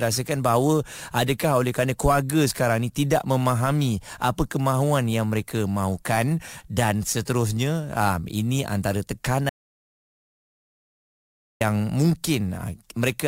rasakan bahawa adakah oleh kerana keluarga sekarang ni tidak memahami apa kemahuan yang mereka mahukan dan seterusnya ah, ini antara tekanan yang mungkin mereka